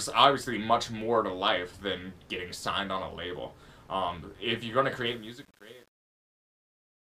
obviously much more to life than getting signed on a label. Um, if you're going to create music, create it because it makes you